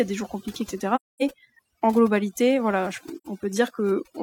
a des jours compliqués, etc. Mais en globalité, voilà, on peut dire que